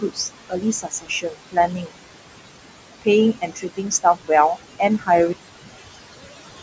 includes early succession planning paying and treating staff well and hiring